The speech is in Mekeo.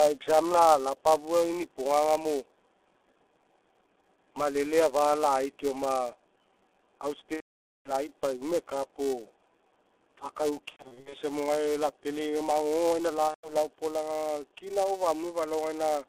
examina alapafua inipoga agamo malele afa lai keoma outstanding elelai pauma eka puo akau keafilaisa mo gae lapealai aga magogo gaina lagu laopolaga aga kina agao famue falao gaina